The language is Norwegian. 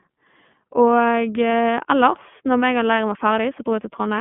Og ellers, når med en gang leiren var ferdig så dro jeg til Trondheim.